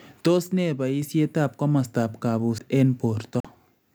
Tos ne baayiisyeetab komosostaab kabuuseet eng borto